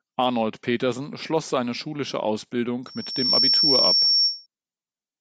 Arnold Petersen schloss seine schulische Ausbildung mit dem Abitur ab.